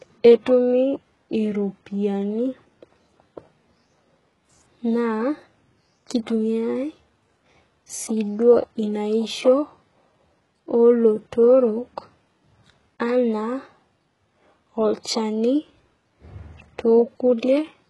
etumi iropiani, naa keitumiyai sii duo ina aishoo oo lotoro naa keitumiyai anaa olchani too kulie